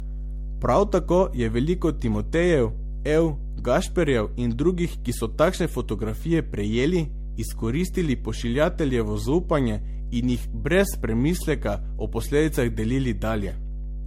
Prav tako je veliko Timotejev, Ev, Gašperjev in drugih, ki so takšne fotografije prejeli, izkoristili pošiljateljevo zaupanje in jih brez premisleka o posledicah delili dalje.